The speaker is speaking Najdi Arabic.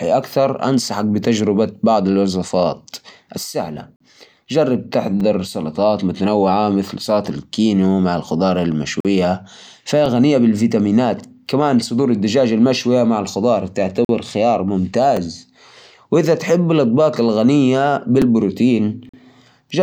مع شوية الزيتون والليمون كمان ممكن تسوي صدور دجاج مشوية مع بهارات وتقدمها مع أرز بني أو كينوة ولا تنسى الفواكه كواجبة خفيفة مثل